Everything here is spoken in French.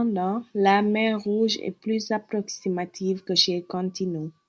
la mer Rouge est plus approximative que chez Cantino.